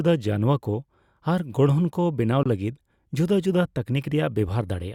ᱡᱟᱱᱣᱟᱠᱚ ᱟᱨ ᱜᱚᱲᱦᱚᱱ ᱠᱚ ᱵᱮᱱᱟᱣ ᱞᱟᱹᱜᱤᱫ ᱡᱩᱫᱟᱹᱼᱡᱩᱫᱟᱹ ᱛᱟᱹᱠᱱᱤᱠ ᱨᱮᱭᱟᱜ ᱵᱮᱵᱚᱦᱟᱨ ᱫᱟᱲᱮᱭᱟᱜᱼᱟᱢ